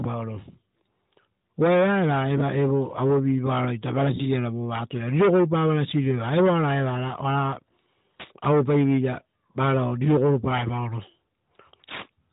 purapaoro. Uva eva eva aueiava ruvaruara varao vova atoia, riro gorupara evara ruvaruara, evaora evara oara oupaiveira varao riro gorupa evaoro.